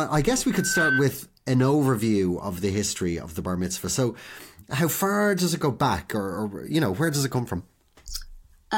I, I guess we could start with an overview of the history of the bar mitzvah. So how far does it go back or, or you know, where does it come from?